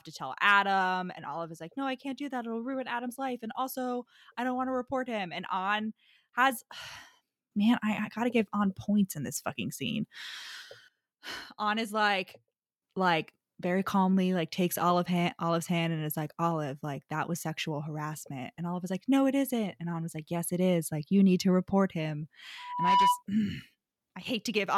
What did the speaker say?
to tell Adam. And Olive is like, no, I can't do that. It'll ruin Adam's life. And also, I don't want to report him. And Anh has man, I, I gotta give on points in this fucking scene. On is like, like very calmly like takes Olive hand, Olive's hand and is like, Olive, like that was sexual harassment. And Olive is like, no, it isn't. And On was like, yes, it is. Like you need to report him. And I just, I hate to give